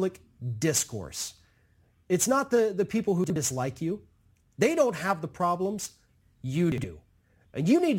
discourse. It's not the, the people who dislike you. They don't have the problems. You do. And you need